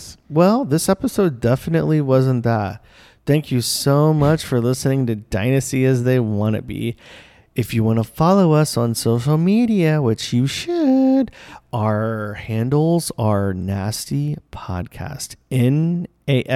Well, this episode definitely wasn't that. Thank you so much for listening to Dynasty as They Want to Be. If you want to follow us on social media, which you should, our handles are Nasty Podcast, N A